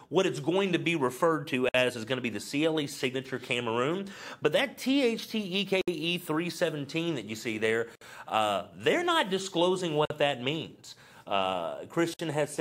what it's going to be referred to as is going to be the CLE signature Cameroon. But that THTEKE 317 that you see there, uh, they're not disclosing what that means. Uh, Christian has